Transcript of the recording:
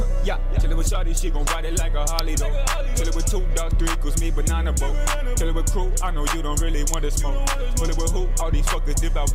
She gon' ride it like a Harley though. Kill it with two dogs, three equals me, banana boat. Kill it with crew, I know you don't really want to smoke. Kill it with who? All these fuckers dip out